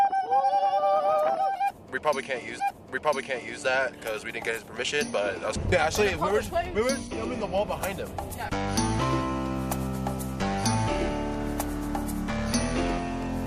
we probably can't use that because we didn't get his permission, but was, yeah, actually, we were, we were filming the wall behind him. Yeah.